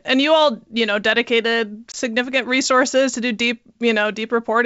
and you all you know dedicated significant resources to do deep you know deep reporting